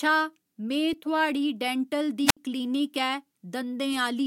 अच्छा में थुआढ़ी डेंटल दी क्लिनिक ऐ दन्दें आह्‌ली